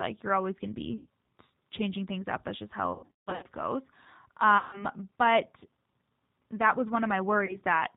like you're always going to be changing things up. That's just how life goes. Um, but that was one of my worries that